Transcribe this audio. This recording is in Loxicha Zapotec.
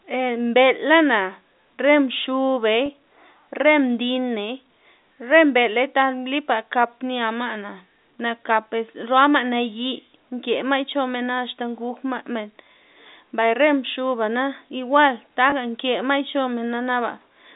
E mbel' lana', re mxubey', re mdiney, re mbel'ley taj lipa' kap nya ma'na, nakap roama' nay'i nke ma'y chomen, na axta' nguma' men, mbay re mxuba'na igual taga nke ma'y chomen nabana